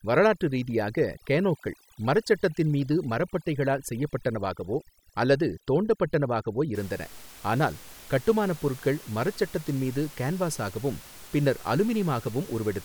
வரலாற்று ரீதியாக, கேனோக்கள் மரச் சட்டத்தின் மீது மரப்பட்டைகளால் செய்யப்படனவாகவோ அல்லது தோண்டப்படனவாகவோ இருந்தன, ஆனால் கட்டுமானப் பொருட்கள் மரச் சட்டத்தின் மீது கேன்வாஸாகவும் பின்னர் அலுமினியமாகவும் உருவெடுத்தன.